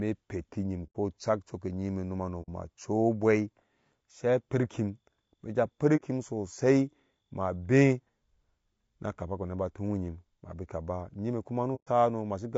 petiyim kocak cokeyime umom hawi ma chogwac sai parkin bija perkin so sai ma bee na kafe ba ba tuwi yim ma bika ba yima kuma nu sahanui ma bika